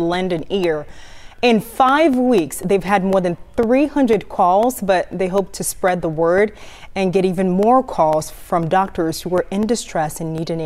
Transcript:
lend an ear. In five weeks, they've had more than 300 calls, but they hope to spread the word and get even more calls from doctors who are in distress and need an